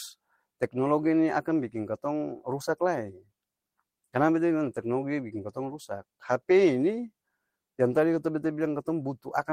teknologi ni akang biking katong rusak lae kenapa beta bilang teknologi biking katong rusak? Hape ini yang tadi tu beta bilang katong butuh akang